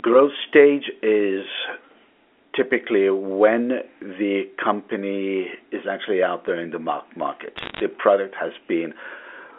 Growth stage is typically when the company is actually out there in the market. The product has been